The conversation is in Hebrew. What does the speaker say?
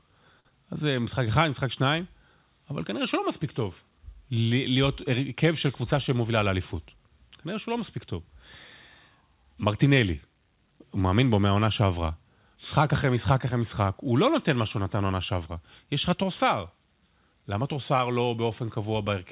אז זה משחק אחד, משחק שניים, אבל כנראה שהוא לא מספיק טוב להיות הרכב של קבוצה שמובילה לאליפות. כנראה שהוא לא מספיק טוב. מרטינלי, הוא מאמין בו מהעונה שעברה. משחק אחרי משחק אחרי משחק, הוא לא נותן מה שהוא נתן עונה שעברה. יש לך תורסר. למה תורסר לא באופן קבוע בהרכב